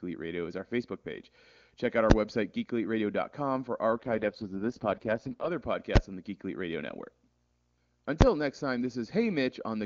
Elite Radio is our Facebook page. Check out our website geekeliteradio.com for archived episodes of this podcast and other podcasts on the Geek Elite Radio Network. Until next time, this is Hey Mitch on the